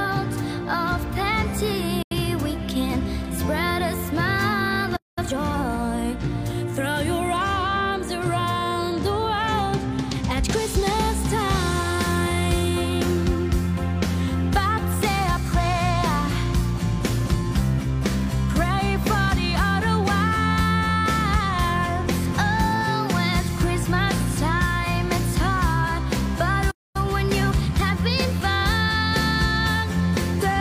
world of panties.